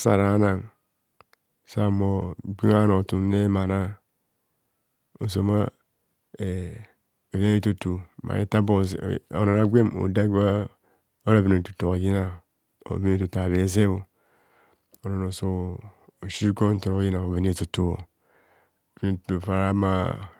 fara anang sa humo bhi kpenghe anotum mma nam ozoma eh bheven etoto mma bhe tabe ozere oharara agwen bhoda gwora bhoven etoto oyina ora bhoven etoto habhe zebho onono so surukor ntoro yina bhoven etoto bhoven etoto fara